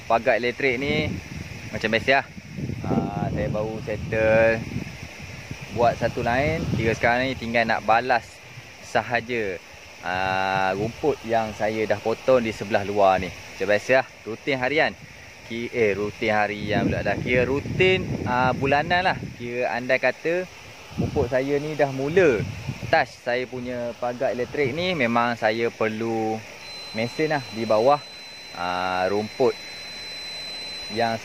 pagar elektrik ni macam biasa lah. ha, saya baru settle buat satu lain kira sekarang ni tinggal nak balas sahaja ha, rumput yang saya dah potong di sebelah luar ni macam biasa lah. rutin harian kira, eh rutin harian pula dah kira rutin ha, bulanan lah kira andai kata rumput saya ni dah mula touch saya punya pagar elektrik ni memang saya perlu mesin lah di bawah aa, ah, rumput yang